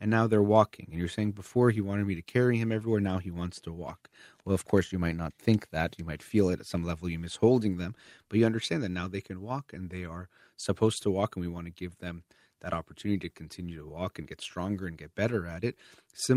And now they're walking. And you're saying before he wanted me to carry him everywhere, now he wants to walk. Well, of course, you might not think that. You might feel it at some level. You miss holding them, but you understand that now they can walk and they are supposed to walk, and we want to give them that opportunity to continue to walk and get stronger and get better at it.